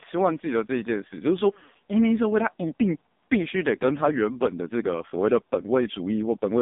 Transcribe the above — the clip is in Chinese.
千万记得这一件事，就是说，移民社会它一定必须得跟它原本的这个所谓的本位主义或本位